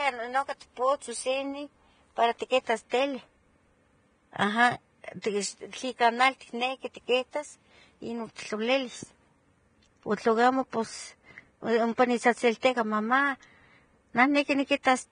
nuca itpotzos ini para tiquitas tele, aha, tiquix, tli canal ticniqui itquitas inu ittlalilis u tla amo pos ompa nechtzhtzilihticah mamá, neh niqui niquitas